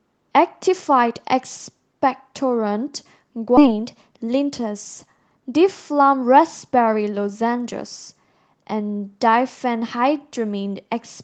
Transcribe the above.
Actified Expectorant Guaiphenesin Linctus Difflam Raspberry Lozenges and Diphenhydramine